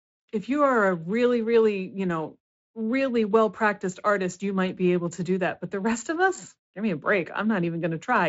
If you are a really, really, you know, really well practiced artist, you might be able to do that. But the rest of us, give me a break. I'm not even going to try.